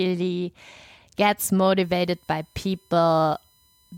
really gets motivated by people